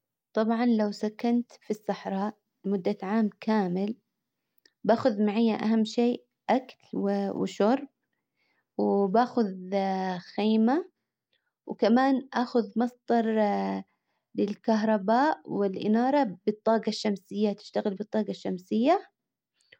طبعا لو سكنت في الصحراء مدة عام كامل باخذ معي اهم شيء اكل وشرب وباخذ خيمة وكمان اخذ مصدر للكهرباء والانارة بالطاقة الشمسية تشتغل بالطاقة الشمسية